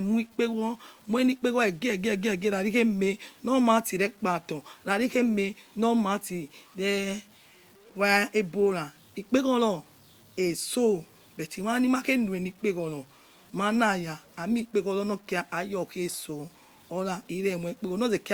ele ekpeghoro eyie eyie, egie khasi kheme lo mati nekpa to khaci kheme lo mati ne wa. Bora ekpeghoro aiso but mailema lighe lieli kpeghoro malaya aimie ekpeghoro aiyo khe'so orare lare emio ekpeghoro